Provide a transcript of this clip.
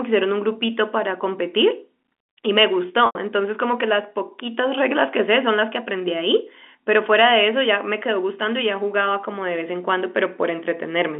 que hicieron un grupito para competir. Y me gustó. Entonces, como que las poquitas reglas que sé son las que aprendí ahí, pero fuera de eso ya me quedó gustando y ya jugaba como de vez en cuando, pero por entretenerme.